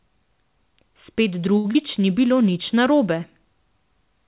Spet drugič ni bilo nič narobe.